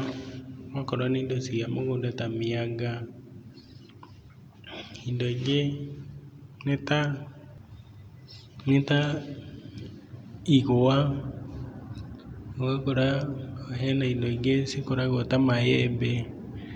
okorwo ni indo cia mũgũnda ta mĩaga, indo ingĩ nĩ ta igwa, ũgakora hena indo ingĩ cikoragwo ta maembe,